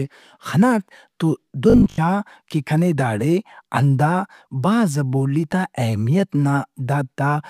خناٹ تو دہن چا کہ کنے داڑے ہندا بھازا بولی تا اہمیت نا داتا